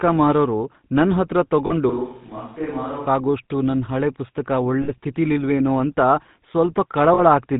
ಮಾರೋರು ನನ್ಹತ್ರ ತಗೊಂಡು ಮತ್ತೆ ಮಾರಕ್ಕಾಗೋಷ್ಟು ನನ್ ಹಳೆ ಪುಸ್ತಕ ಒಳ್ಳೆ ಸ್ಥಿತಿಲಿಲ್ವೇನೋ ಅಂತ ಸ್ವಲ್ಪ ಕಳವಳ ಆಗ್ತಿದೆ.